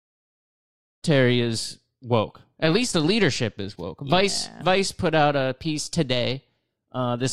So the military is woke. At least the leadership is woke. Yeah. Vice Vice put out a piece today. Uh, this